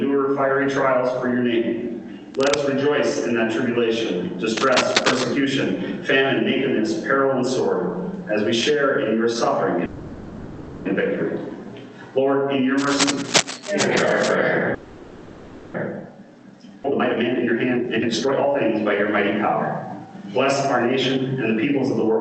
endure fiery trials for your name let us rejoice in that tribulation, distress, persecution, famine, nakedness, peril, and sword, as we share in your suffering and victory. Lord, in your mercy, hear our prayer. hold the might of man in your hand and can destroy all things by your mighty power. Bless our nation and the peoples of the